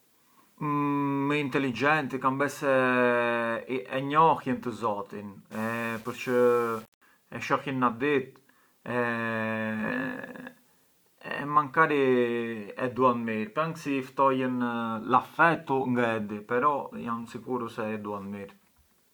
më intelligenti kam bes se e njohjën të zotin përçë e shohjën na ditë e makari e duan mirë, pran si i ftojën l’affettu ngë e di, pran jam sikuru se e duan mirë.